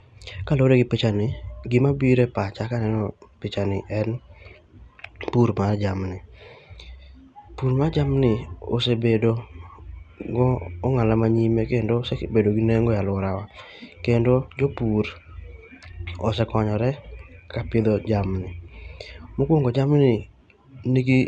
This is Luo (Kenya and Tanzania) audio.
Kaluore gi pichani gima biro epacha kaneno pichani en pur mar jamni. Pur mar jamni osebedo go ong'ala manyime kendo osebedo gi nengo e aluorawa. Kendo jopur osekonyore kapidho jamni. Mokuongo jamni nigi